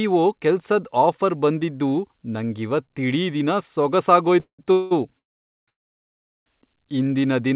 ಕೆಲ್ಸದ್ ಆಫರ್ ಬಂದಿದ್ದು ನಂಗಿವತ್ತಿಡೀ ದಿನ ಸೊಗಸಾಗೋಯ್ತು! ಇಂದಿನ